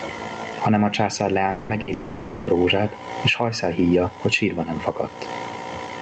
Hanem a császár leánya megérintette rózsát, és hajszál híja, hogy sírva nem fakadt.